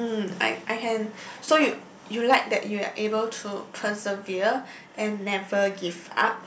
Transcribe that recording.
um I I can so you you like that you are able to preserve and never give up